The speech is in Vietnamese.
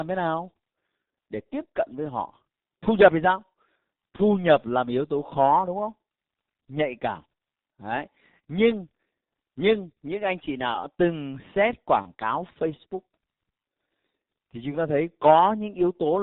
thế nào để tiếp cận với họ thu nhập thì sao thu nhập là một yếu tố khó đúng không nhạy cảm đấy nhưng nhưng những anh chị nào từng xét quảng cáo Facebook thì chúng ta thấy có những yếu tố